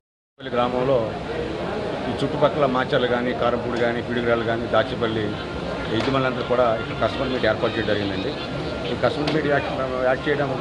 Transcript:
you గ్రామంలో ఈ చుట్టుపక్కల మాచర్లు కానీ కారంపూడి కానీ పిడుగురాలు కానీ దాచేపల్లి యజమానులందరూ కూడా ఇక్కడ కస్టమర్ మీట్ ఏర్పాటు చేయడం జరిగిందండి ఈ కస్టమర్ మీట్ యాక్ట్ చేయడం